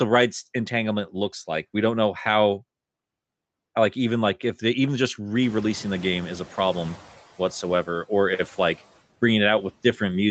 the rights entanglement looks like. We don't know how like even like if they even just re-releasing the game is a problem whatsoever or if like bringing it out with different